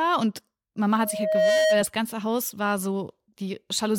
und Mama hat sich halt gewundert, weil das ganze Haus war so die Jalousien